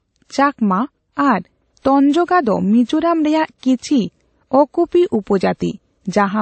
ᱪᱟᱠᱢᱟ ᱟᱨ ᱛᱚᱧᱡᱚᱜᱟ ᱫᱚ ᱢᱤᱡᱳᱨᱟᱢ ᱨᱮᱭᱟᱜ ᱠᱤᱪᱷᱤ ᱚᱼᱠᱩᱯᱤ ᱩᱯᱚᱡᱟᱛᱤ, ᱡᱟᱦᱟ